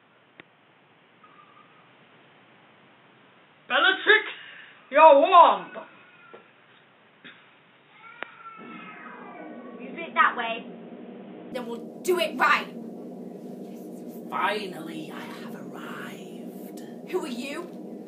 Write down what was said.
Bellatrix, your wand! You do it that way, then we'll do it right. Finally, I have arrived. Who are you?